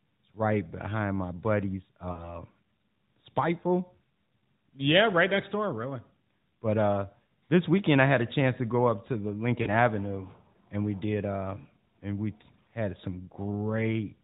it's right behind my buddy's uh, Spiteful. Yeah, right next door, really. But uh this weekend I had a chance to go up to the Lincoln Avenue, and we did, uh, and we had some great,